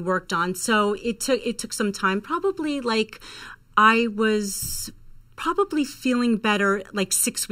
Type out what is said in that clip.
worked on. So it took it took some time. Probably like I was probably feeling better like 6